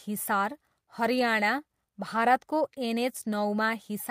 हिसार, हरियाणा, भारतको एनएच नौमा हिसार